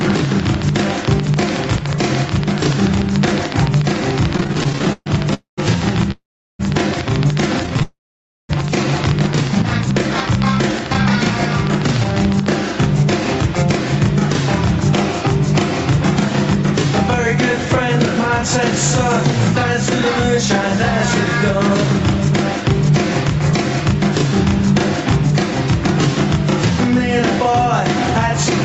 sunshine bicycle Me and boy had some